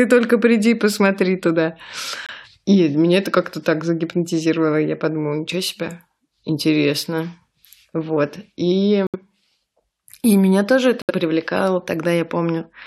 только приди, посмотри туда. И меня это как-то так загипнотизировало. Я подумала, ничего себе, интересно. Вот. И, и меня тоже это привлекало. Тогда я помню